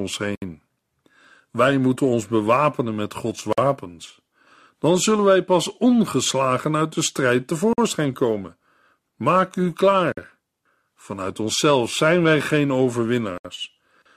ons heen. Wij moeten ons bewapenen met Gods wapens dan zullen wij pas ongeslagen uit de strijd tevoorschijn komen. Maak u klaar. Vanuit onszelf zijn wij geen overwinnaars.